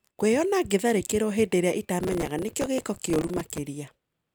Kũĩyona ngĩtharĩkĩrwo hĩndĩ ĩrĩa itamenyaga nĩkĩo gĩĩko kĩũru makĩria."